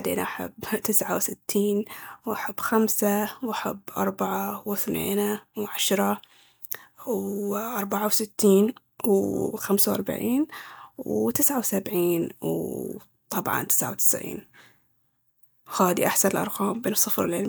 احب تسعة وستين، واحب خمسة، واحب اربعة، وثنينة، وعشرة، واربعة وستين، وخمسة واربعين، وتسعة وسبعين، وطبعاً تسعة وتسعين. هاذي احسن الارقام من صفر لي